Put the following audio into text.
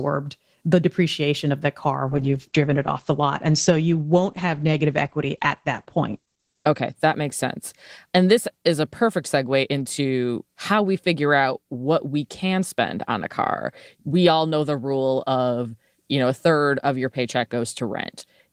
absorbed the depreciation of the car when you've driven it off the lot. And so you won't have negative equity at that point. Okay, that makes sense. And this is a perfect segue into how we figure out what we can spend on a car. We all know the rule of, you know, a third of your paycheck goes to rent.